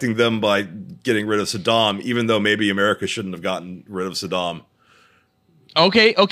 them by getting rid of Saddam, even though maybe America shouldn't have gotten rid of Saddam. Okay, okay.